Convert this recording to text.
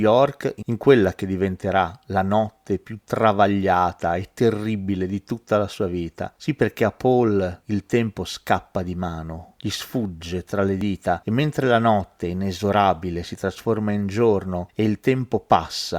York, in quella che diventerà la notte più travagliata e terribile di tutta la sua vita. Sì perché a Paul il tempo scappa di mano, gli sfugge tra le dita e mentre la notte inesorabile si trasforma in giorno e il tempo passa,